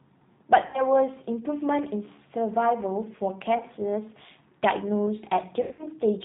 but was improvement in survival for cancers diagnosed at different stages